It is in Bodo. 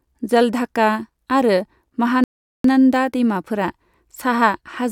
जलढाका आरो माहानन्दा दैमाफोरा साहा